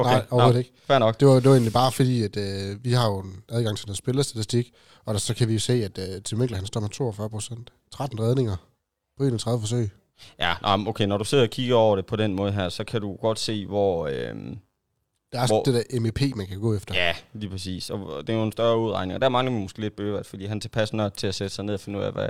Øh, okay. Nej, overhovedet Nå, ikke. Fair nok. Det var, det var egentlig bare fordi, at øh, vi har jo en adgang til noget spillerstatistik, og der, så kan vi jo se, at øh, Tim Winkler, han står med 42 procent. 13 redninger på 31 forsøg. Ja, okay, når du sidder og kigger over det på den måde her, så kan du godt se, hvor... Øh, der er hvor, det der MEP, man kan gå efter. Ja, lige præcis. Og det er jo en større udregning. Og der mangler man måske lidt bøvert, fordi han tilpas nok til at sætte sig ned og finde ud af, hvad,